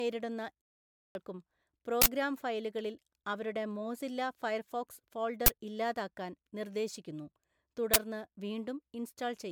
നേരിടുന്ന ഏതൊരാൾക്കും 'പ്രോഗ്രാം ഫയലുകളിൽ' അവരുടെ മോസില്ല ഫയർഫോക്‌സ് ഫോൾഡർ ഇല്ലാതാക്കാൻ നിർദ്ദേശിക്കുന്നു, തുടർന്ന് വീണ്ടും ഇൻസ്റ്റാൾ